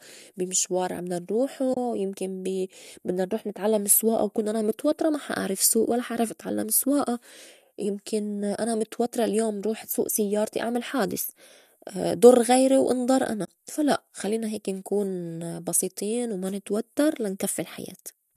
بي مشوار بدنا نروحو، يمكن بي بدنا نروح نتعلّم السوائة وكون أنا متوترة ما حا أعرف سوء ولا حا أعرف أتعلّم سوائة يمكن أنا متوترة اليوم روح سوء سيّارتي أعمل حادس ضُر غيري وإنضر أنا، فا لأ خلّينا هيك نكون بسيطين وما نتوتّر لنكفّي الحياة.